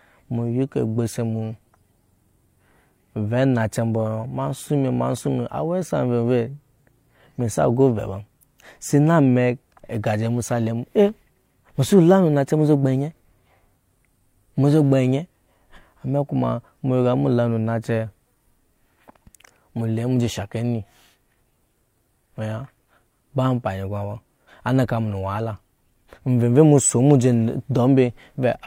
emu yike ogbose emu ovɛ anacɛ ambɔ suŋ emi ema suŋ emi awɛ asak avevei emi sa go vɛ ba se na amɛk ogaje emu sa vɛ ena emu su la nu onace emu ze kpɛp onyɛ emu ze kpɛp onye emu kuma muve emu la nu once emu lem ni je shake eni neka emu nu wahala onvevei emu sun muje dɔɔ mbe muve